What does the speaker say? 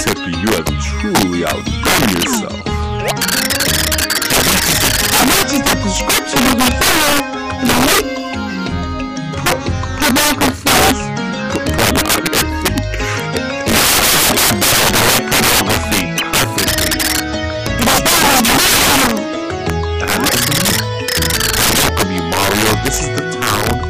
Tippi, you have truly outdone yourself. He matches the he matches the description of the hero in the light pornographies. P pornography. you know, I like that better. The like pornography perfectly. And his name is Mario. Ah, nice to meet. I welcome you, Mario. This is the town